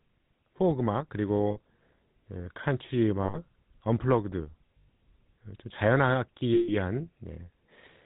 포 음악 그리고 에, 예, 칸츄리 음악, 언플러그드 예, 좀 자연악기에 의한 네,